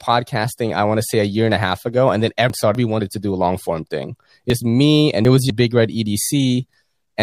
podcasting, I want to say a year and a half ago, and then everyone started to do a long form thing. It was just me and Big Red EDC.